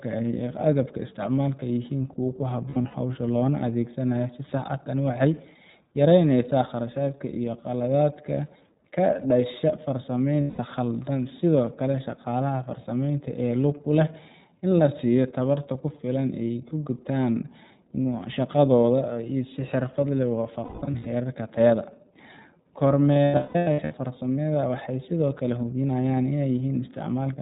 iyo agabka la isticmaalayo ay yihiin kuwo ku habboon hawsha loona adeegsanayo si sax ah. Tani waxay yareynaysaa khasaaraha iyo qaladaadka ka dhasha farsameynta khaldan. Sidoo kale, shaqaalaha farsameynta ku lug leh waa in la siiyo tababar ku filan si ay u gutaan shaqadooda si xirfad leh oo waafaqsan heerarka tayada. Kormeerayaasha farsamada waxay sidoo kale u baahan yihiin inay isticmaalaan